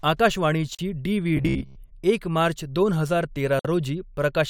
आकाशवाणीची डी.व्ही.डी. एक मार्च दोन हजार तेरा रोजी प्रकाशित